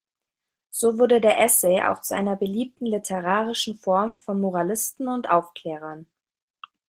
So wurde der Essay auch zu einer beliebten literarischen Form von Moralisten und Aufklärern.